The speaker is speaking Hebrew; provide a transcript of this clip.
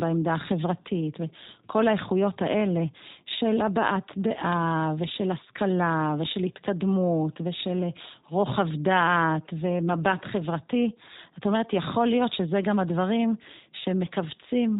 בעמדה החברתית, וכל האיכויות האלה של הבעת דעה, ושל השכלה, ושל התקדמות, ושל רוחב דעת, ומבט חברתי. את אומרת, יכול להיות שזה גם הדברים שמכווצים